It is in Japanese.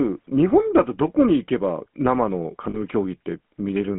ー日本だとどこに行けば生のカー競技って見れるん